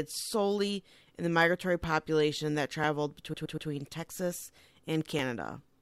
solely in the migratory population that traveled between Texas and Canada.